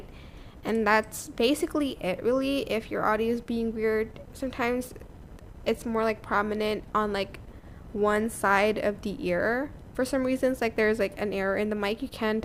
and that's basically it really if your audio is being weird sometimes it's more like prominent on like one side of the ear for some reasons like there's like an error in the mic you can